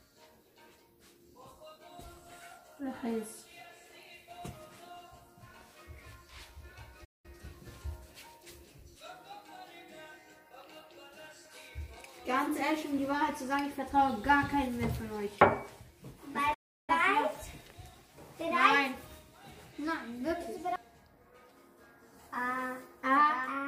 Heiß. Ganz ehrlich, um die Wahrheit zu sagen, ich vertraue gar keinen mehr von euch. Bereit? Bereit? Nein. Nein, wirklich Ah. Ah, ah,